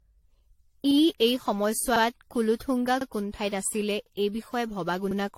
ই এই সময়ছোৱাত কুলোথুঙ্গা কোন ঠাইত আছিলে এই বিষয়ে ভবা গুণা